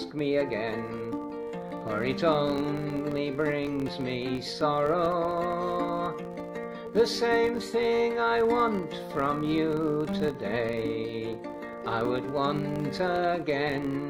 me again? For it only brings me sorrow. The same thing I want from you today I would want again